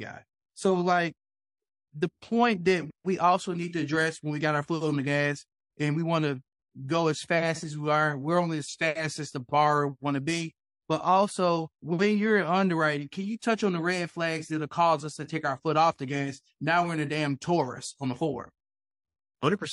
guy. So like the point that we also need to address when we got our foot on the gas and we want to go as fast as we are, we're only as fast as the borrower want to be. But also, when you're underwriting, can you touch on the red flags that'll cause us to take our foot off the gas? Now we're in a damn Taurus on the floor. Hundred